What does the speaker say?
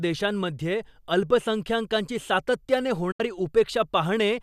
देशांमध्ये अल्पसंख्यांकांची सातत्याने होणारी उपेक्षा पाहणे